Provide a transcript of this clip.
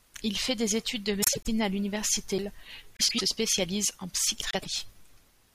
Il fait des études de médecine à l'université Yale, puis se spécialise en psychiatrie.